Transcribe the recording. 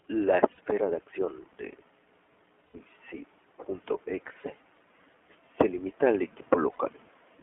La esfera de acción de Sc.exe se limita al equipo local.